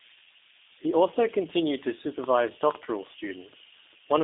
He also continued to supervise doctoral students, one